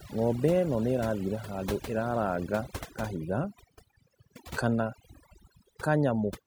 ng'ombe ĩno nĩ ĩrathire handũ ĩraranga kahiga kana kanyamũ